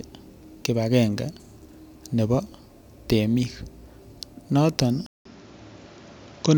kipagenge nebo temik, noton ko